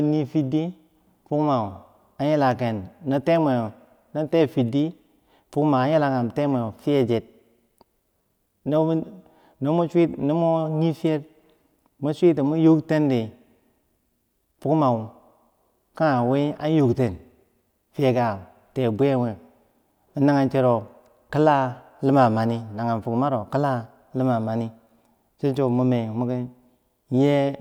ni firdi, fokkuma an yilagen no tai no teh fir di fukma an yila kagum tai mur fiyeche, nomo nomswi nomor yi fiyer mun switi mun yoktendi, fukma kage wi an yukten fiyeh kah tei buyekmwe nagen chero kila lima mani nagen fukmaro kilah lima mani cho cho min meh miki yeh